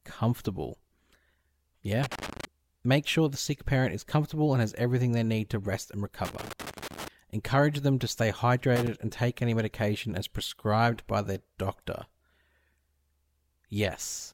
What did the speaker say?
comfortable. Yeah, make sure the sick parent is comfortable and has everything they need to rest and recover. Encourage them to stay hydrated and take any medication as prescribed by their doctor. Yes,